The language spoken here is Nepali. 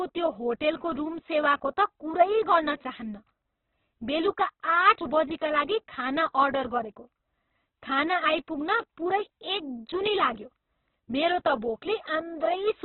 त्यो होटलको रुम सेवाको त कुरै गर्न चाहन्नँ। बेलुकी आठ बजीका लागि खाना अर्डर गरेको, खाना आइपुग्न पुरै एक जुनी लाग्यो। मेरो त भोकले आन्द्रै